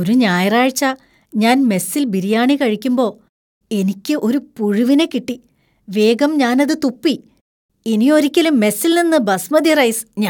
ഒരു ഞായറാഴ്ച ഞാൻ മെസ്സിൽ ബിരിയാണി കഴിക്കുമ്പോ എനിയ്ക്ക് ഒരു പുഴുവിനെ കിട്ടി, വേഗം ഞാനത് തുപ്പി. ഇനി ഒരിക്കലും മെസ്സിൽ നിന്ന് ബാസ്മതി റൈസ്